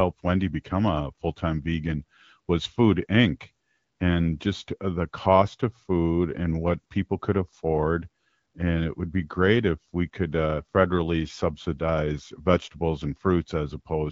helped Wendy become a full time vegan. Was Food Inc. and just uh, the cost of food and what people could afford. And it would be great if we could uh, federally subsidize vegetables and fruits as opposed